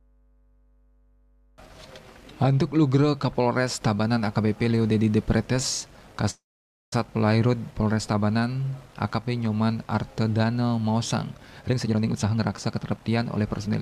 Antuk Lugro Kapolres Tabanan AKBP Leo Dedi Depretes Kasat Pelairut Polres Tabanan, AKP Nyoman Arte Artedana Mausang, ring sejeroning usaha ngeraksa ketereptian oleh personil